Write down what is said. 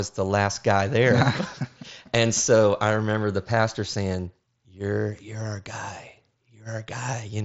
was the last guy there. and so I remember the pastor saying, "You're you're our guy. You're our guy," you